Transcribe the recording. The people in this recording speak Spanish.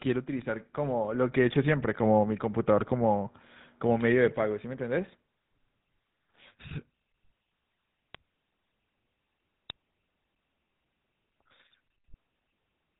quiero utilizar como lo que he hecho siempre, como mi computador como, como medio de pago, ¿sí me entendés? S-